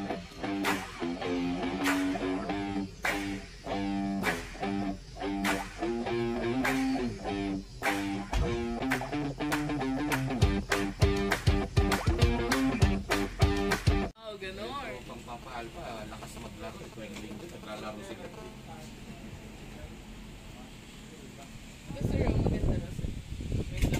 Pang papahal lakas maglaro. Ito ang linggo, naglalaro sila.